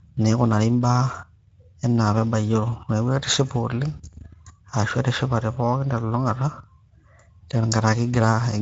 niikunari mbaa enaapa ebayioro. Neeku etishipe oleng',ashu etishipate pookin telulung'ata, tenkaraki